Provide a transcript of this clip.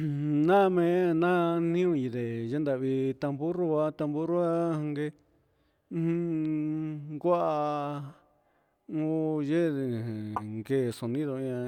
namee namee niu leyenda ndi tambor tambor guee guaa un yee guee sonido